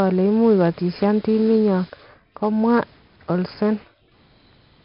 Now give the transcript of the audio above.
ole imuch kotishan timinyon, Kamwa Olsen.